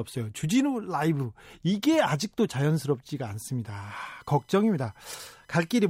없어요. 주진우 라이브 이게 아직도 자연스럽지가 않습니다. 걱정입니다. 갈 길이